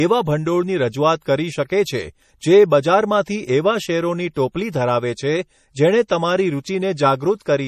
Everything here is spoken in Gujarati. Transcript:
એવા ભંડોળની રજૂઆત કરી શકે છે જે બજારમાંથી એવા શેરોની ટોપલી ધરાવે છે જેણે તમારી રૂચિને જાગૃત કરી